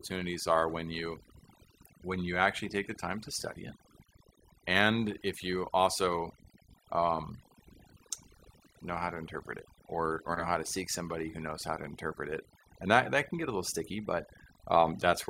opportunities are when you when you actually take the time to study it, and if you also um, know how to interpret it or or know how to seek somebody who knows how to interpret it. And that that can get a little sticky, but um, that's